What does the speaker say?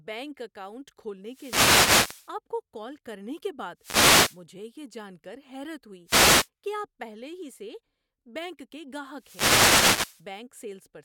Bank account کھولنے کے لیے آپ کو کال کرنے کے بعد مجھے یہ جان کر حیرت ہوئی کہ آپ پہلے ہی سے بینک کے گاہک ہیں۔ (بینک سیلز